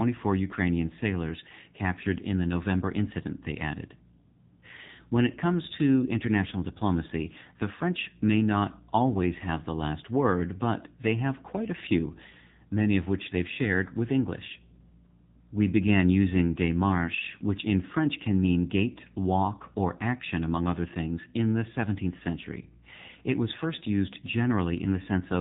24 Ukrainian sailors captured in the November incident, they added. When it comes to international diplomacy, the French may not always have the last word, but they have quite a few, many of which they've shared with English. We began using démarche, which in French can mean gait, walk, or action, among other things, in the 17th century. It was first used generally in the sense of